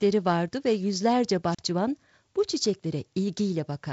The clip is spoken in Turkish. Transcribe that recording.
vardı ve yüzlerce bahçıvan bu çiçeklere ilgiyle bakardı.